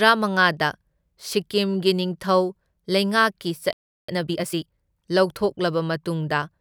ꯍꯨꯝꯗ꯭ꯔꯥꯃꯉꯥꯗ ꯁꯤꯛꯀꯤꯝꯒꯤ ꯅꯤꯡꯊꯧ ꯂꯩꯉꯥꯛꯀꯤ ꯆꯠꯅꯕꯤ ꯑꯁꯤ ꯂꯧꯊꯣꯛꯂꯕ ꯃꯇꯨꯡꯗ